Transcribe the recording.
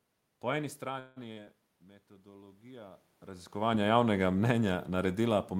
Po eni strani je metodologija raziskovanja javnega mnenja naredila